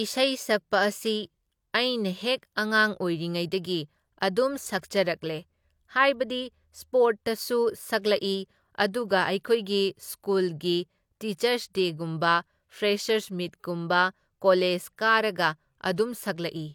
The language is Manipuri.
ꯏꯁꯩ ꯁꯛꯄ ꯑꯁꯤ ꯑꯩꯅ ꯍꯦꯛ ꯑꯉꯥꯡ ꯑꯣꯏꯔꯤꯉꯩꯗꯒꯤ ꯑꯗꯨꯝ ꯁꯛꯆꯔꯛꯂꯦ, ꯍꯥꯏꯕꯗꯤ ꯁ꯭ꯄꯣꯔꯠꯇꯁꯨ ꯁꯛꯂꯛꯢ ꯑꯗꯨꯒ ꯑꯩꯈꯣꯏꯒꯤ ꯁ꯭ꯀꯨꯜꯒꯤ ꯇꯤꯆꯔꯁ ꯗꯦꯒꯨꯝꯕ, ꯐ꯭ꯔꯦꯁꯔꯁ ꯃꯤꯠꯀꯨꯝꯕ ꯀꯣꯂꯦꯖ ꯀꯥꯔꯒ ꯑꯗꯨꯝ ꯁꯛꯂꯛꯢ꯫